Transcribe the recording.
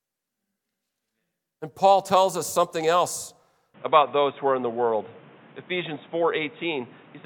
And Paul tells us something else about those who are in the world. Ephesians 4:18, he